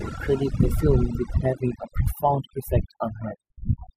credit the film with having a profound effect on her.